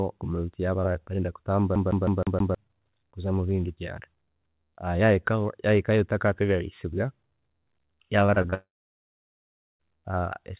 omuntu yaaba nagyezaho kutambura kuza mubindi byaaro, yahikayo takateganiisibwa yaaba aragamba